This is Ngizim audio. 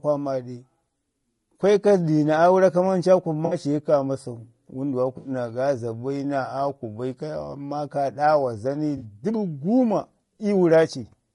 kwa maaɗe, kwa iko diino aa vuwla kamanka kun, maa ci ye kaa masau. Mənduwa naa gaaza bai, naa aaku bai maa kaa ɗaawa zanai kə dubu guuma i wura ci,